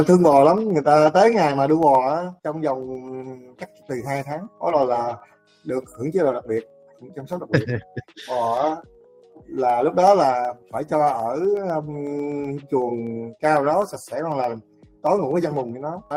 ta thương bò lắm người ta tới ngày mà đưa bò á trong vòng chắc từ hai tháng có rồi là được hưởng chế độ đặc biệt hưởng chăm sóc đặc biệt bò là lúc đó là phải cho ở um, chuồng cao đó sạch sẽ còn là tối ngủ ở trong mùng nó ở